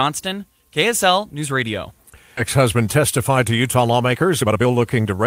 Johnston, KSL News Radio. ex husband testified to Utah lawmakers about a bill looking to